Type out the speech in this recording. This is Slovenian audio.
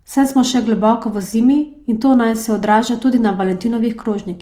Saj smo še globoko v zimi, in to naj se odraža tudi na valentinovih krožnikih.